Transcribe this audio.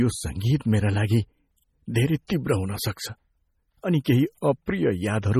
यो सङ्गीत मेरा लागि धेरै तीव्र हुन सक्छ अनि केही अप्रिय यादहरू